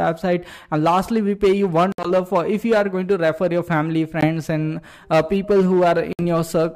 website and lastly we pay you one dollar for if you are going to refer your family friends and uh, people who are in your circle